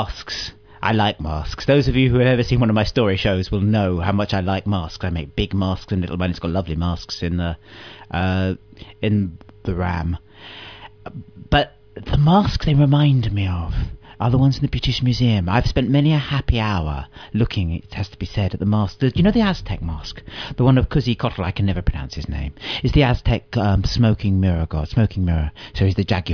masks. I like masks. Those of you who have ever seen one of my story shows will know how much I like masks. I make big masks and little ones. It's got lovely masks in the uh, in the RAMM. But the mask they remind me of are the ones in the British Museum. I've spent many a happy hour looking, it has to be said, at the mask. The, you know the Aztec mask? The one of Cottle. I can never pronounce his name. Is the Aztec um, smoking mirror god, smoking mirror. So he's the jaguar